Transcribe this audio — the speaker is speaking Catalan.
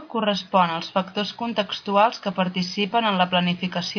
correspon als factors contextuals que participen en la planificació